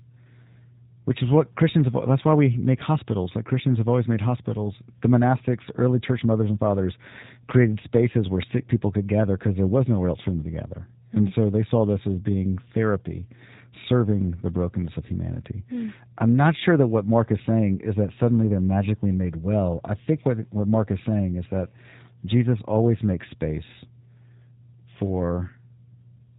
Which is what Christians have that's why we make hospitals. Like Christians have always made hospitals. The monastics, early church mothers and fathers created spaces where sick people could gather because there was nowhere else for them to gather. And so they saw this as being therapy, serving the brokenness of humanity. Mm. I'm not sure that what Mark is saying is that suddenly they're magically made well. I think what, what Mark is saying is that Jesus always makes space for